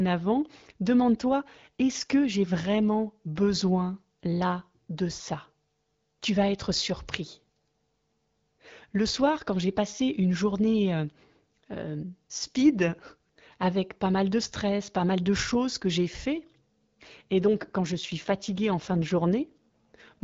dorénavant, demande-toi est-ce que j'ai vraiment besoin là de ça Tu vas être surpris. Le soir, quand j'ai passé une journée euh, euh, speed, avec pas mal de stress, pas mal de choses que j'ai fait. Et donc, quand je suis fatiguée en fin de journée,